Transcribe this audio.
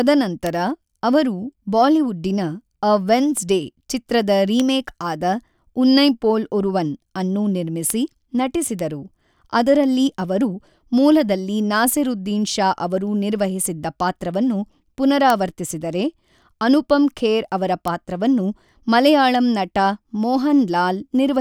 ತದನಂತರ ಅವರು ಬಾಲಿವುಡ್ಡಿನ ʼಎ ವೆನ್ಸ್ಡೇʼ ಚಿತ್ರದ ರಿಮೇಕ್ ಆದ ʼಉನ್ನೈಪೋಲ್ ಒರುವನ್ʼಅನ್ನು ನಿರ್ಮಿಸಿ, ನಟಿಸಿದರು; ಅದರಲ್ಲಿ ಅವರು ಮೂಲದಲ್ಲಿ ನಾಸಿರುದ್ದೀನ್‌ ಷಾ ಅವರು ನಿರ್ವಹಿಸಿದ್ದ ಪಾತ್ರವನ್ನು ಪುನರಾವರ್ತಿಸಿದರೆ, ಅನುಪಮ್ ಖೇರ್ ಅವರ ಪಾತ್ರವನ್ನು ಮಲಯಾಳಂ ನಟ ಮೋಹನ್ ಲಾಲ್